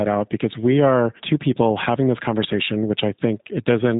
that out because we are two people having this conversation, which I think it doesn't